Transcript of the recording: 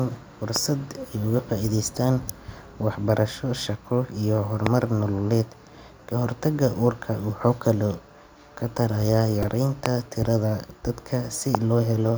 fursad ay uga faa’iidaystaan waxbarasho, shaqo iyo horumar nololeed. Kahortagga uurka wuxuu kaloo wax ka tarayaa yareynta tirada dadka si loo helo